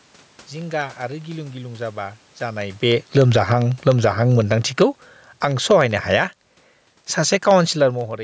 जिंगा आरो गिलुं-गिलुं जाबा जानाय बे लोमजाहां लोमजाहां मोनदांथिखौ आं सहायनो हाया; सासे काउनसिलर महरै,